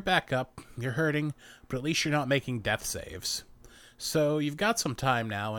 back up, you're hurting, but at least you're not making death saves. So you've got some time now